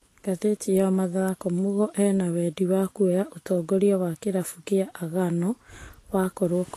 (Ngathĩti ya mathako) Mugo ena wendi wa kuoya ũtongoria wa kĩrabu kĩa Agano wakorwo